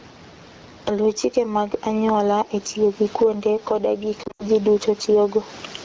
Luw chike mag anyuola e tiyo gi kuonde koda gik ma ji duto tiyogo.